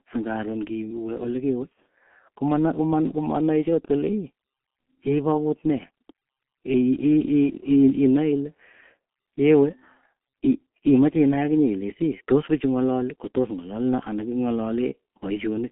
singakoron ngiwe olekewe komana kom komanae chii akot kolei, keipo kuut ne. I i i inae ile yewe i imache inai akot inye ile iisii, tos pichu ng'alali kotos ng'alaleno anda king'alale poisyonik